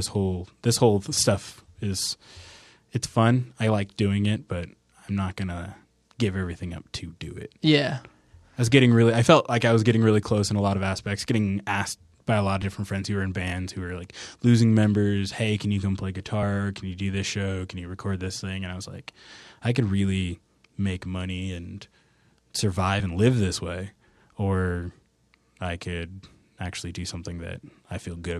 this whole this whole stuff is it's fun. I like doing it, but I'm not gonna give everything up to do it. Yeah. I was getting really I felt like I was getting really close in a lot of aspects, getting asked by a lot of different friends who were in bands who were like losing members, hey, can you come play guitar? Can you do this show? Can you record this thing? And I was like, I could really make money and survive and live this way. Or I could actually do something that I feel good